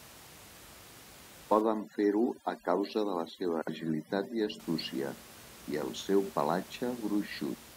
Poden fer-ho a causa de la seva agilitat i astúcia, i el seu pelatge gruixut.